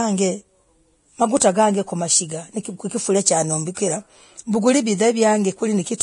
mbuguleh